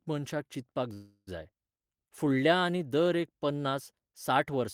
मनशान चिंतपाक जाय. फुडल्या आनी दर एक पन्नास, साठ